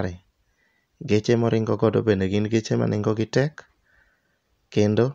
Geche moringo godo bende gin geche ma nengo gi tek kendo